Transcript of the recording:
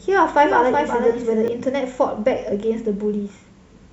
here are five other incidents where the Internet fought back against the bullies